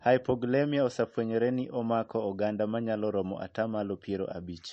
Hyperglycemia osefwenyore ni omako oganda manyalo romo ata malo piero abich.